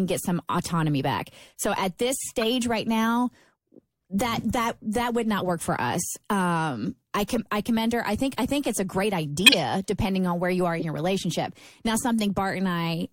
get some autonomy back. So at this stage right now, that that that would not work for us. Um, I com- I commend her. I think I think it's a great idea, depending on where you are in your relationship. Now, something Bart and I